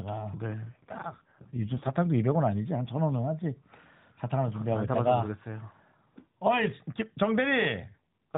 있다가 네. 딱 요즘 사탕도 200원 아니지 한 1,000원은 하지 사탕 하나 준비하고 아, 있다가 모겠어요 어이 정대리